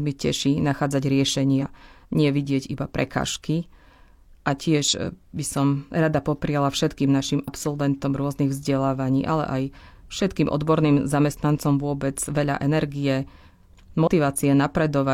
teší, nachádzať riešenia, nevidieť iba prekažky. A tiež e, by som rada popriala všetkým našim absolventom rôznych vzdelávaní, ale aj všetkým odborným zamestnancom vôbec veľa energie, motivácie napredovať